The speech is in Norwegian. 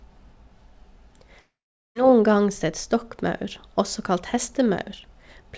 noen gang sett stokkmaur, også kalt hestemaur,